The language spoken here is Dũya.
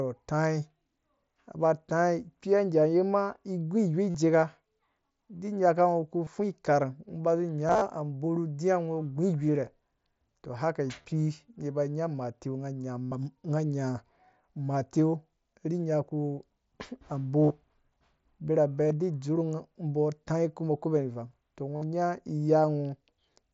atãĩyi ba tãĩyi ikpii gagee ma igu wei idzeka rhu nyaka ngho ku fũũ ikar ba zu nya ambo ru diya ngho gu wei re to haka ikpii gee ba nya mateu ngha nya mateu ru nyaka bo birabe de dzerbo taiyikubo ko ben vang to ngho nya iya ngho